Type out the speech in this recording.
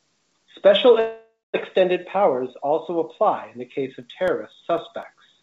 Special extended powers also apply in the case of terrorist suspects.